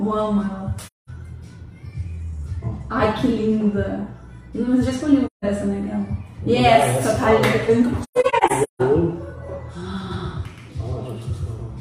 Eu amo ela. Ai, que linda! Mas eu já escolhi uma dessa, né, Gal? E essa, tá? É eu nunca postei essa. É ah.